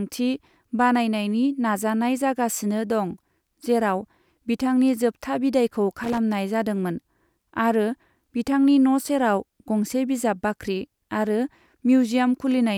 बानायनायनि नाजानाय जागासिनो दं, जेराव बिथांनि जोबथा बिदायखौ खालामनाय जादोंमोन, आरो बिथांनि न' सेराव गंसे बिजाब बाख्रि आरो मिउजियाम खुलिनायनि